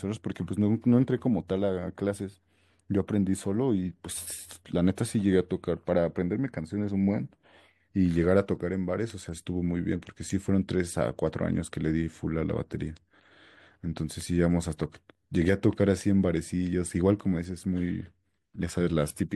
horas, porque pues no, no entré como tal a, a clases, yo aprendí solo y pues la neta sí llegué a tocar, para aprenderme canciones un buen y llegar a tocar en bares, o sea, estuvo muy bien, porque sí fueron tres a cuatro años que le di full a la batería, entonces sí llegamos a tocar, llegué a tocar así en barecillos, igual como dices, muy, ya sabes, las